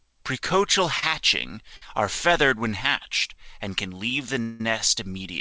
Precocial hatching are feathered when hatched, and can leave the nest